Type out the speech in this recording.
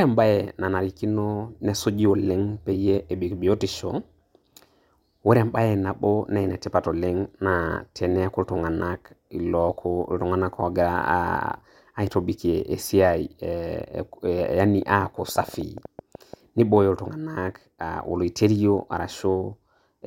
embae nanarikino, nesuji oleng' peyie ebik biotisho. Ore embae nabo naa, enetipat oleng' naa teneaku iltung'anak illoku iltung'anak og'ira aitobikie esiai, yaani aaku safi, neibooyo iltung'ana oleiterio arashu